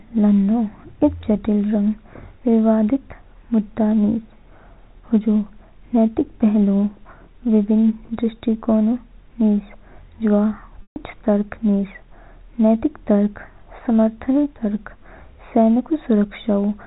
लानो इद जटिल रंग विवादित मुद्दा निज। हजू नैतिक पहलुओंऊ विभिन्न दृष्टिकोण निज। जवा कुछ तर्क निज, नैतिक तर्क, समर्थनऊ तर्क। सैनिकोंऊ सुरक्षाऊ